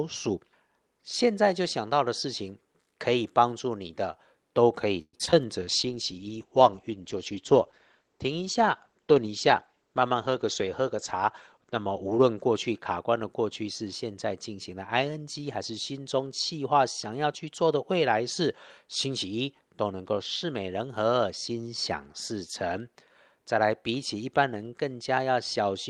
鼠。现在就想到的事情，可以帮助你的，都可以趁着星期一旺运就去做。停一下，顿一下，慢慢喝个水，喝个茶。那么，无论过去卡关的过去是现在进行的 ING，还是心中计划想要去做的未来事，星期一都能够事美人和，心想事成。再来，比起一般人更加要小